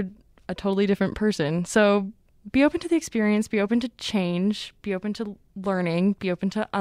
a totally different person. So be open to the experience, be open to change, be open to learning, be open to